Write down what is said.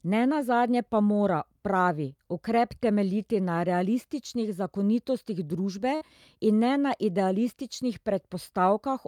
Ne nazadnje pa mora, pravi, ukrep temeljiti na realističnih zakonitostih družbe in ne na idealističnih predpostavkah